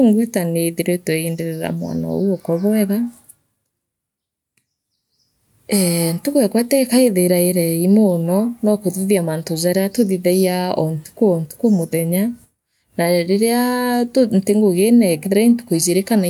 ngwitaa niithiritwe iinderera mwanou okwa bwega ee ntuku ekua tika ithaire irei mono noo kuthithia mantu jaria tuthithagia oo ntuku oo ntuku mathenya na ririra tunti ngugine kenthira ii ntuku ijiri kana